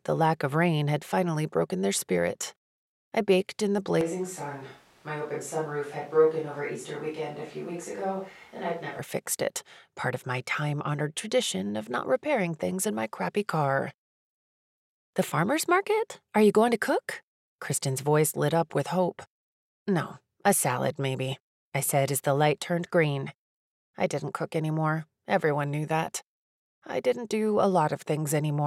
the lack of rain had finally broken their spirit. I baked in the blazing sun. My open sunroof had broken over Easter weekend a few weeks ago, and I'd never fixed it, part of my time honored tradition of not repairing things in my crappy car. The farmer's market? Are you going to cook? Kristen's voice lit up with hope. No, a salad, maybe, I said as the light turned green. I didn't cook anymore. Everyone knew that. I didn't do a lot of things anymore.